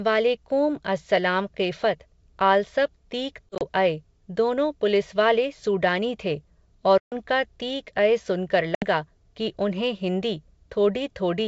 वालेकूम असल्लामक़ेफ़त, आलसब तीक तो अय, दोनों पुलिसवाले सूडानी थे, और उनका तीक अय सुनकर लगा, कि उन्हें हिन्दी, थोडी थोडी